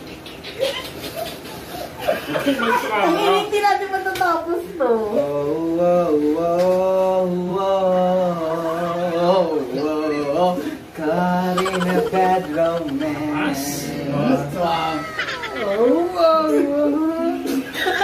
hindi Ang ano? hiling di natin matatapos to. Oh, wow, wow, wow, wow, Caught in a bad romance. Oh, wow, wow. Oh, wow,